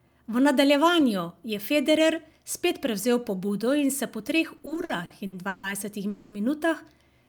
V nadaljevanju je Federer spet prevzel pobudo in se po treh urah in dvajsetih minutah